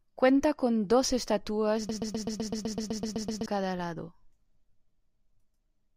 Cuenta con dos estatuas cada lado.